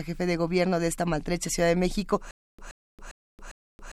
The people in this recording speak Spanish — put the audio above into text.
a jefe de gobierno de esta maltrecha Ciudad de México